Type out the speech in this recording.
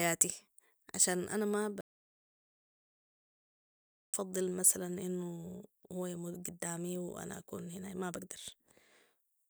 حياتي عشان انا بفضل مثلاً انو هو يموت قدامي وانا اكون هناي ما بقدر